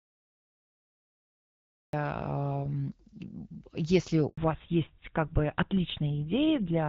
акции, если у вас есть как бы отличные идеи для